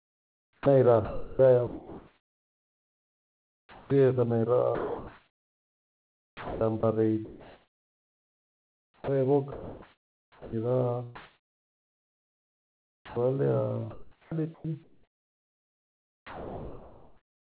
Hena iraa, iraa ya ukwa nifurie thana eraa neiitambaa zaidi. Mbare yevoka nifurie ira suruwali ya khadeti naa